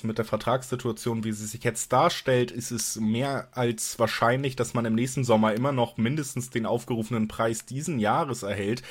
mit der Vertragssituation, wie sie sich jetzt darstellt, ist es mehr als wahrscheinlich, dass man im nächsten Sommer immer noch mindestens den aufgerufenen Preis diesen Jahres erhält.